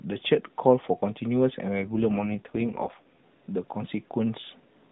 the church called for continuous and regular monitoring of the consequences